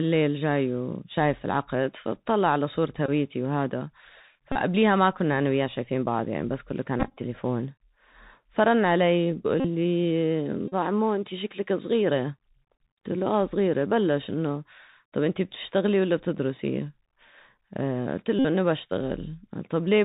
بالليل جاي وشايف العقد فطلع على صورة هويتي وهذا فقبليها ما كنا أنا وياه شايفين بعض يعني بس كله كان على التليفون فرن علي بقول لي الله عمو انت شكلك صغيرة قلت له اه صغيرة بلش انه طب انت بتشتغلي ولا بتدرسي قلت له انه بشتغل قال طب ليه